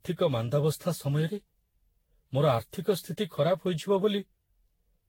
ଆର୍ଥିକ ମାନ୍ଦାବସ୍ଥା ସମୟରେ ମୋର ଆର୍ଥିକ ସ୍ଥିତି ଖରାପ ହୋଇଯିବ ବୋଲି